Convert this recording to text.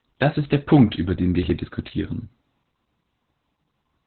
Das ist der Punkt, über den wir hier diskutieren.